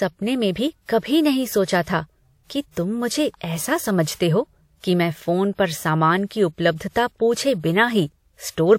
सपने में भी कभी नहीं सोचा था कि तुम मुझे ऐसा समझते हो कि मैं फोन पर सामान की उपलब्धता पूछे बिना ही स्टोर